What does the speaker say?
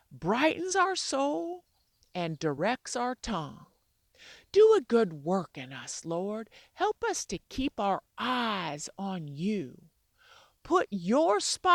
brightens our soul and directs our tongue. Do a good work in us, Lord. Help us to keep our eyes on you. Put your